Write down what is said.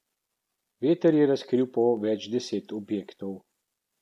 Veter je razkril po več deset objektov.